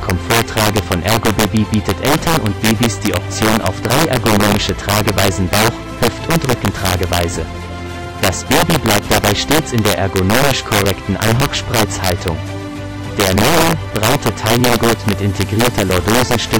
Komforttrage von Ergobaby bietet Eltern und Babys die Option auf drei ergonomische Trageweisen Bauch, Hüft- und Rückentrageweise. Das Baby bleibt dabei stets in der ergonomisch korrekten Anhock-Spreizhaltung. Der neue, breite Taillengurt mit integrierter Lordosenstütze